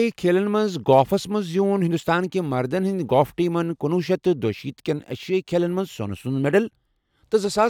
کھیلَن منٛز گافس منٛز زیوٗن ہندوستانٕکہِ مردَن ہِنٛدِ گولف ٹیمن کنۄہ شیتھ دیُیشیتھ كین ایشیٲیِی کھیلَن منٛز سونہٕ سُنٛد میڈل تہٕ زٕساس